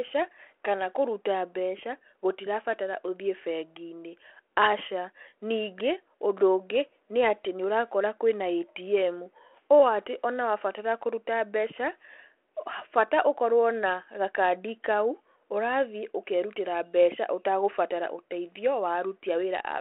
mbeca, kana kũruta mbeca, gũtirabatara ũthiĩ bengi-inĩ, aca. Ningĩ, ũndũ ũngĩ, nĩ atĩ nĩ ũrakora kwĩna ATM, ũũ atĩ, ona wabatara kũruta mbeca, bata ũkorwo na gakandi kau, ũrathiĩ ũkerutĩra mbeca, ũtegũbatara ũteithio wa aruti a wĩra a